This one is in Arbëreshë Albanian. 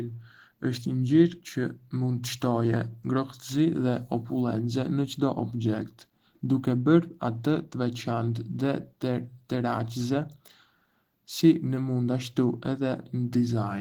Është një ngjyrë çë mund të shtojë ngrohtësi dhe opulence në çdo objekt, duke e bërë atë të veçantë dhe tërheçëse, si në modë ashtu edhe në dizajn.